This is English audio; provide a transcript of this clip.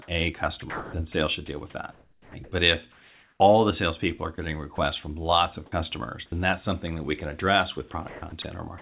a customer, then sales should deal with that, right? But if all the salespeople are getting requests from lots of customers, then that's something that we can address with product content or market